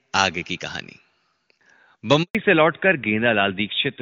आगे की कहानी बंबई से लौटकर गेंदालाल दीक्षित